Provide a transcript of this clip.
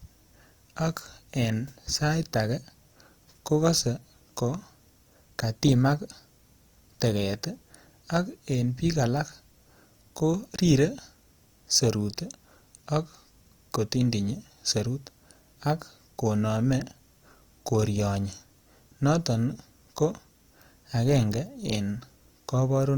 ak eng' sait age ko kosei kokatimak teget ak eng' biik alak korire serut ak kotindinyi serut ak konamei korionyi noton ko agenge eng' koborunoik